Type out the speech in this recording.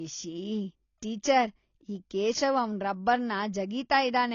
ಇಶ್ಶೀ! Teacher, ಈ ಕೇಶವ್ ಅವ್ನ್ ರಬ್ಬರ್‌ನ ಜಗೀತಾ ಇದಾನೆ.